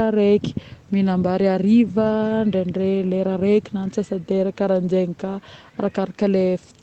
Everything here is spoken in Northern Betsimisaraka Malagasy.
raiky mignam-bary hariva indraindray lera araiky na antsa-dera karan-jegny ka arakaraka le